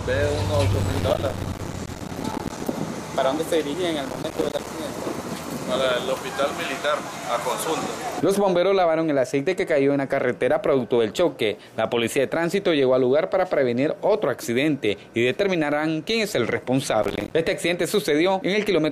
vez unos 8 mil dólares. ¿Para dónde se dirigían en el momento del accidente? para el hospital militar a consulta. Los bomberos lavaron el aceite que cayó en la carretera producto del choque. La policía de tránsito llegó al lugar para prevenir otro accidente y determinarán quién es el responsable. Este accidente sucedió en el kilómetro